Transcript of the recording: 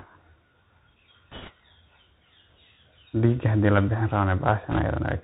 lagu xiro rabo bahashan ayaadna waxay